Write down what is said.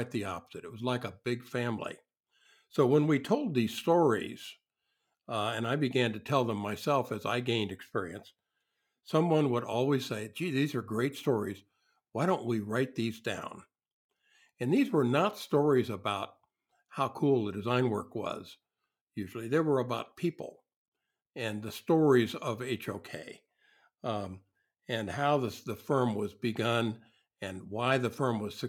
the opposite. It was like a big family. So when we told these stories, uh, and I began to tell them myself as I gained experience, someone would always say, gee, these are great stories. Why don't we write these down? And these were not stories about how cool the design work was, usually. They were about people and the stories of HOK um, and how this, the firm was begun and why the firm was